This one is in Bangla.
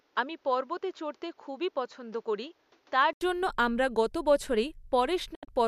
, আমি পর্বতে চড়তে খুবই পছন্দ করি, তার জন্য আমরা গত বছরেই পরেশনাথ